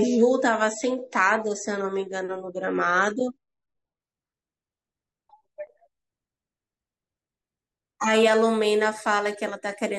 Ju tava sentada, se eu não me engano, no gramado. Aí a Lumena fala que ela tá querendo